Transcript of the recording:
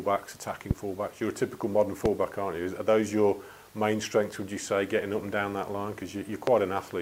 fullbacks, attacking fullbacks. You're a typical modern fullback, aren't you? Are those your main strength would you say getting up and down that line? Because you, you're quite an athlete,